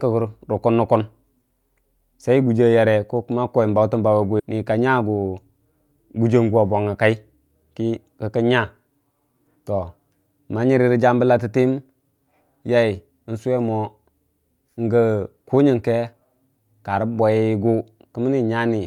rə kunnə kumən sai guji a yare ko bautən bwiwukə gu ka bwang giyiyangu kə kakən nya nyər hambə lattaətəyəm yai bən summo ku nyənkə karə bwaigu